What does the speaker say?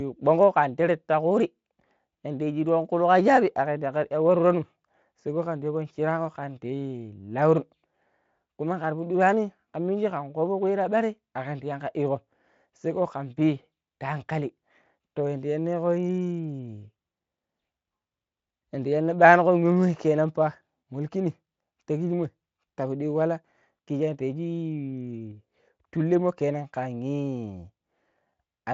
﻿yadda ji shiruwanjabi agan dakai awurwurnon sai dai kan digo chinago kan deiyi laurun kuma ga budu ruwani kaminji kan koboruwa ɓere akantiaga igo sai ko kan pi daankali to yindo nanga yii yadda banukon wemmo kenanfa mulkini ta kijimoi ti pidi yu walla yadda shi i tun lemmo kan